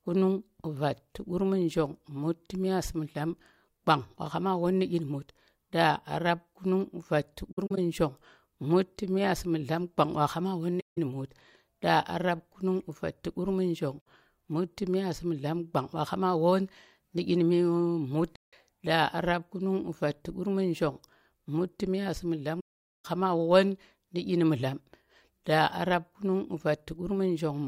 kunung, vat, kurmun, njong mut, miyasi, mudlam, gwang. wa kha ma won nu dyin mut. da. rap. kunung. vat kurmun. njong. mut. miyasi. mudlam. gwang. wa khama won nu dyin mut. da, arap kunung, vat, kurmun, njong mut, miyasi, mudlam, gwang. wa kha ma won nu mut, da. arap kunung, vat, kurmun, njong, mut, miyasi, mudlam, kha won nu̱ ɗyin mudlam. da. arap. kunung. vat. kurmun. njong. mut.